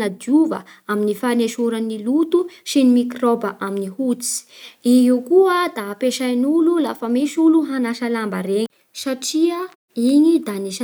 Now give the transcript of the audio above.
hanadiova amin'ny fanesora ny loto sy ny mikraoba amin'ny hoditsy. I io koa da ampiasain'olo lafa misy olo hanasa lamba regny satria igny da anisan'ny